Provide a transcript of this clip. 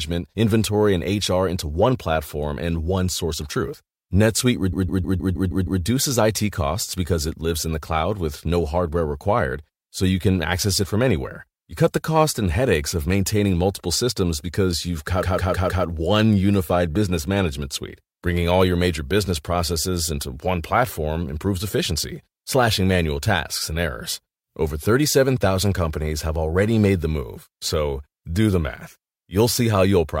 management, inventory, and HR into one platform and one source of truth. NetSuite reduces IT costs because it lives in the cloud with no hardware required, so you can access it from anywhere. You cut the cost and headaches of maintaining multiple systems because you've got one unified business management suite. Bringing all your major business processes into one platform improves efficiency, slashing manual tasks and errors. Over 37,000 companies have already made the move, so do the math. You'll see how you'll